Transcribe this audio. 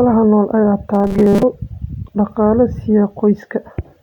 Xoolaha nool ayaa taageero dhaqaale siiya qoysaska.